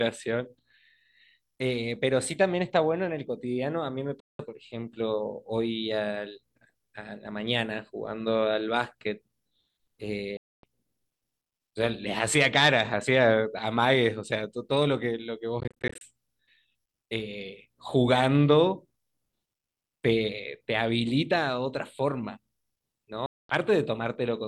moderación. Eh, pero sí también está bueno en el cotidiano. A mí me pasa, por ejemplo, hoy al- a la mañana jugando al básquet, eh, yo les hacía caras, hacía amagues, o sea, to- todo lo que, lo que vos estés eh, jugando te, te habilita a otra forma. ¿no? Aparte de tomártelo con